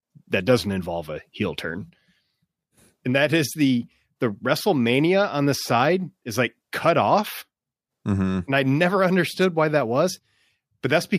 that doesn't involve a heel turn. And that is the the WrestleMania on the side is like cut off. Mm-hmm. And I never understood why that was. But that's